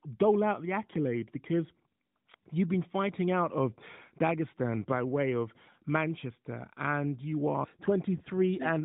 dole out the accolade because You've been fighting out of Dagestan by way of Manchester, and you are 23 and